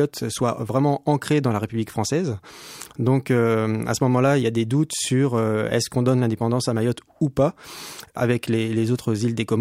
soit vraiment ancrée dans la République française. Donc à ce moment-là, il y a des doutes sur est-ce qu'on donne l'indépendance à Mayotte ou pas, avec les autres îles des Comores.